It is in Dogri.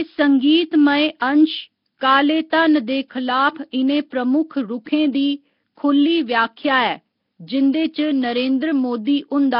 संगीतमय अंश काले धन दे खलाफ इ'नें प्रमुख रुखें दी खु'ल्ली व्याख्या ऐ जिं'दे च नरेंद्र मोदी हुंदा